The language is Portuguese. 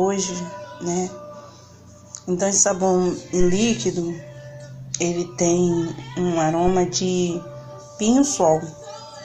hoje, né, então esse sabão em líquido ele tem um aroma de pinho-sol,